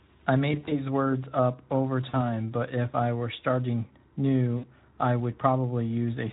I made these words up over time, but if I were starting new I would probably use a